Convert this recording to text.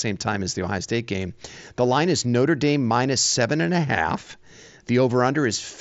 same time as the Ohio State game. The line is Notre Dame minus seven and a half. The over under is